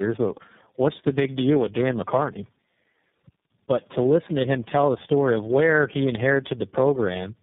years, but what's the big deal with Dan McCarney? But to listen to him tell the story of where he inherited the program,